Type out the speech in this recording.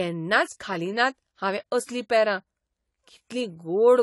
केन्नाच खालीं नात हांवें असलीं पेरां. कितलीं गोड